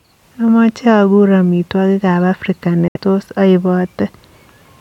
Amache aguur amitwogikab afrika netos aibote